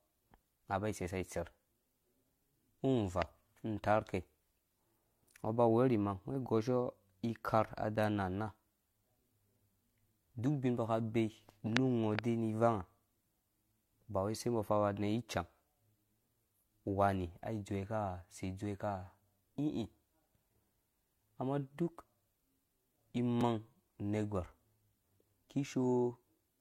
nga ba sei sa itser awu a uvaa ntaar kai ngɔ ba weyɔ ri imang ngɔ goshɔ ikarh adaa nana duk ubin mbɔ ka be nungɔ dei ni ivangha ba wei seimbɔ vii aba adɛɛ ikau uwani ai dzoweka si dzowe ka ĩ ĩ amma duk imang unergwar kishoo